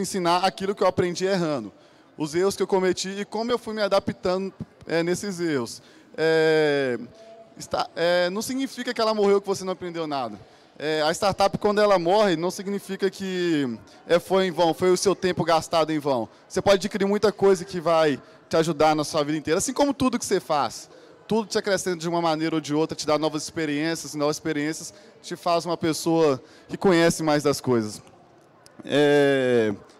ensinar aquilo que eu aprendi errando os erros que eu cometi e como eu fui me adaptando é, nesses erros. É, está, é, não significa que ela morreu que você não aprendeu nada. É, a startup, quando ela morre, não significa que é, foi em vão, foi o seu tempo gastado em vão. Você pode adquirir muita coisa que vai te ajudar na sua vida inteira, assim como tudo que você faz. Tudo te acrescenta de uma maneira ou de outra, te dá novas experiências, novas experiências te faz uma pessoa que conhece mais das coisas. É...